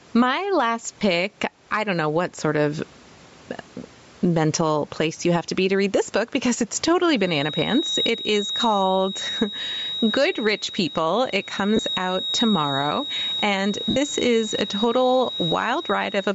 My last pick, I don't know what sort of mental place you have to be to read this book because it's totally banana pants. It is called Good Rich People. It comes out tomorrow. And this is a total wild ride of a